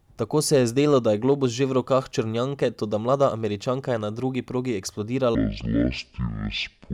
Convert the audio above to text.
Tako se je zdelo, da je globus že v rokah Črnjanke, toda mlada Američanka je na drugi progi eksplodirala zlasti v